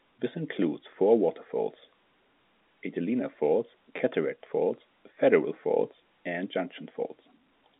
This includes four waterfalls: Adelina Falls, Cataract Falls, Federal Falls and Junction Falls.